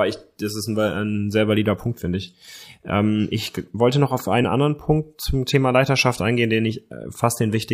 ich, das ist ein, ein sehr valider Punkt, finde ich. Ähm, ich wollte noch auf einen anderen Punkt zum Thema Leiterschaft eingehen, den ich äh, fast den